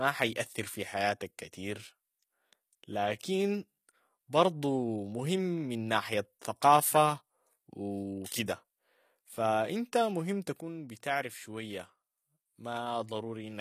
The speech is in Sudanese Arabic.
ما حيأثر في حياتك كتير، لكن برضو مهم من ناحية ثقافة وكده، فإنت مهم تكون بتعرف شوية ما ضروري إنك